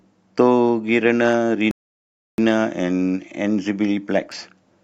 Neutrogena Rene and Enzyplex